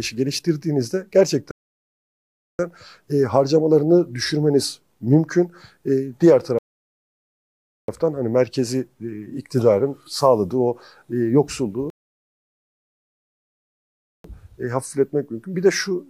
geliştirdiğinizde gerçekten e, harcamalarını düşürmeniz, mümkün. E, diğer taraftan hani merkezi e, iktidarın sağladığı o e, yoksulluğu e, hafifletmek mümkün. Bir de şu